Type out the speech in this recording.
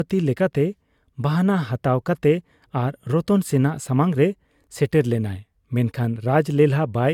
ᱞᱮᱠᱟᱛᱮ ᱵᱟᱦᱚᱱᱟ ᱦᱟᱛᱟᱣ ᱠᱟᱛᱮ ᱟᱨ ᱨᱚᱛᱚᱱ ᱥᱮᱱ ᱟᱜ ᱥᱟᱢᱟᱝ ᱨᱮ ᱥᱮᱴᱮᱨ ᱞᱮᱱᱟᱭ ᱾ ᱢᱮᱱᱠᱷᱟᱱ ᱨᱟᱡᱽ ᱞᱮᱞᱦᱟ ᱵᱟᱭ